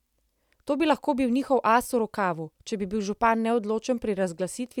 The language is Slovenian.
To bi lahko bil njihov as v rokavu, če bi bil župan neodločen pri razglasitvi